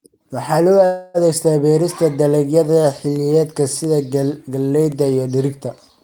Waxaa loo adeegsadaa beerista dalagyada xilliyeedka sida galleyda iyo digirta.